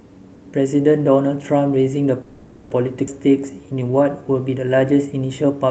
President Donald Trump raising the political stakes in what would be the largest initial